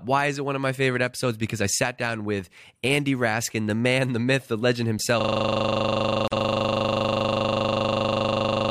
Why is it one of my favorite episodes? Because I sat down with Andy Raskin, the man, the myth, the legend himself.